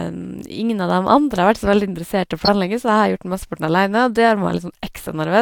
Ingen av dem andre har vært så veldig interessert i å planlegge, så jeg har gjort mesteparten aleine, og det gjør meg litt sånn ekstra nervøs,